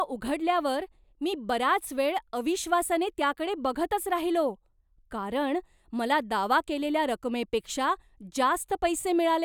उघडल्यावर मी बराच वेळ अविश्वासाने त्याकडे बघतच राहिलो, कारण मला दावा केलेल्या रकमेपेक्षा जास्त पैसे मिळाले